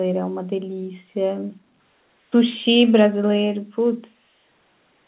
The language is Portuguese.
é uma delícia. Sushi brasileiro, putz.